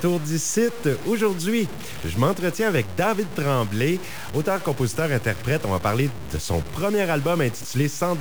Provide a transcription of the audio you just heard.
du site. Aujourd'hui, je m'entretiens avec David Tremblay, auteur, compositeur, interprète. On va parler de son premier album intitulé Sans